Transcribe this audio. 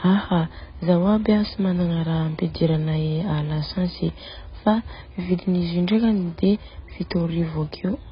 Aha, zaho aby tsy managna ra ampidirana lasantsy fa vidin'izy io ndrekany de fito arivo akeo.